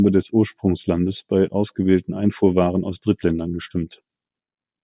des Ursprungslandes bei ausgewählten Einfuhrwaren aus Drittländern gestimmt.